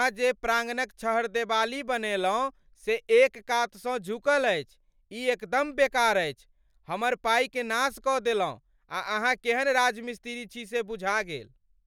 जे प्राङ्गणक छहरदेबाली बनेलहुँ से एक कातसँ झुकल अछि, ई एकदम बेकार अछि, हमर पाइक नाश कऽ देलहुँ आ अहाँ केहन राजमिस्त्री छी से बुझा गेल।